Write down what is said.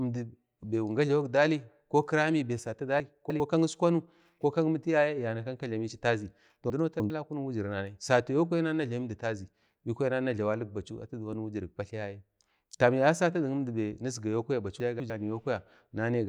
əmdibe wun ga jlabak dali ko kiramini achi baskwani ko kakmutu yaye yana ka jlamechi ta'azin toh əmdinau tala akunik wujir nanai sata yo kwayan nana na jlaminoli ta'azinbikwa na jlawi wujirik patlayaye tam yaye asata dik əmdi bachu za dawe ganai yo kwaya nane